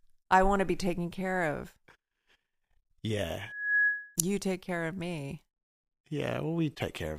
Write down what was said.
I want to be taken care of. Yeah. You take care of me. Yeah, well, we take care of